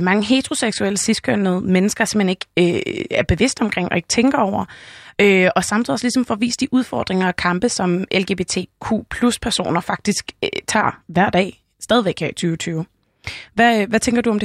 mange heteroseksuelle, cis-kønnede mennesker simpelthen ikke øh, er bevidst omkring og ikke tænker over. Øh, og samtidig også ligesom for at vise de udfordringer og kampe, som LGBTQ plus personer faktisk øh, tager hver dag, stadigvæk her i 2020. Hvad, øh, hvad tænker du om det